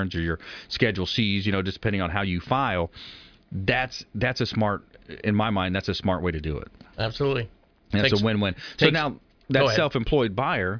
or your Schedule Cs. You know, just depending on how you file. That's that's a smart, in my mind, that's a smart way to do it. Absolutely, and it's a win-win. Takes, so now that self-employed buyer